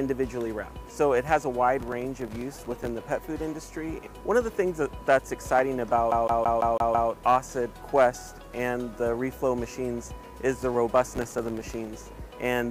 individually wrapped. So it has a wide range of use within the pet food industry. One of the things that's exciting about Ossid Quest and the ReeFlow machines is the robustness of the machines and